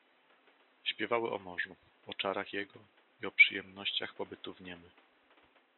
"Śpiewały o morzu, o czarach jego i o przyjemnościach pobytu w niem."